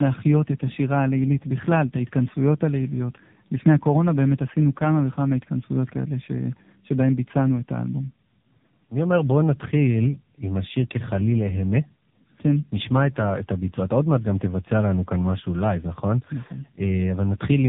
להחיות את השירה הלילית בכלל, את ההתכנסויות הליליות. לפני הקורונה באמת עשינו כמה וכמה התכנסויות כאלה ש, שבהן ביצענו את האלבום. אני אומר, בואו נתחיל עם השיר כחליל אהמה. כן. נשמע את, ה, את הביצוע. אתה עוד מעט גם תבצע לנו כאן משהו לייב, נכון? נכון. אה, אבל נתחיל